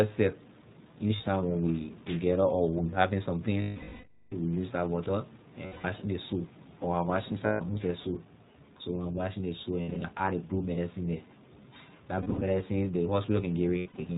just set each time when we together or we having somethings we use la water and wash in ley sore or I wash in side ownself sore so when I wash in ley sore and then I add blue medicine the la blue medicine ley hospital can give it ley can